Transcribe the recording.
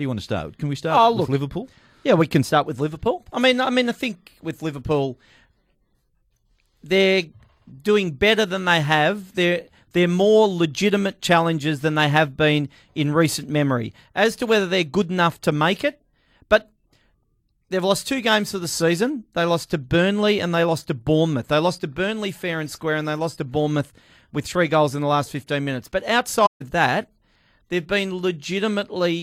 you want to start? Can we start oh, with look, Liverpool? Yeah, we can start with Liverpool. I mean, I mean, I think with Liverpool, they're doing better than they have. They're they're more legitimate challenges than they have been in recent memory. As to whether they're good enough to make it, but they've lost two games for the season. They lost to Burnley and they lost to Bournemouth. They lost to Burnley fair and square, and they lost to Bournemouth with three goals in the last fifteen minutes. But outside of that They've been legitimately